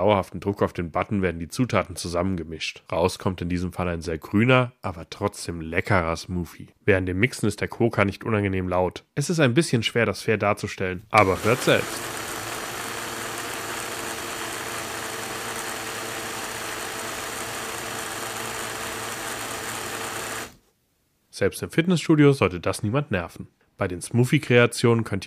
dauerhaften Druck auf den Button werden die Zutaten zusammengemischt. Raus kommt in diesem Fall ein sehr grüner, aber trotzdem leckerer Smoothie. Während dem Mixen ist der Koka nicht unangenehm laut. Es ist ein bisschen schwer, das fair darzustellen, aber hört selbst. Selbst im Fitnessstudio sollte das niemand nerven. Bei den Smoothie-Kreationen könnt